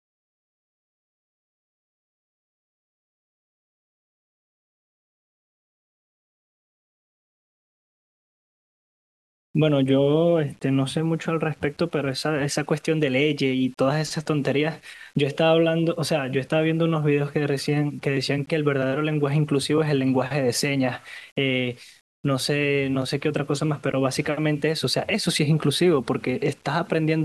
Bueno, yo este, no sé mucho al respecto, pero esa, esa cuestión de leyes y todas esas tonterías, yo estaba hablando, o sea, yo estaba viendo unos videos que, decían que decían que el verdadero lenguaje inclusivo es el lenguaje de señas, eh, no sé, no sé qué otra cosa más, pero básicamente eso, o sea, eso sí es inclusivo, porque estás aprendiendo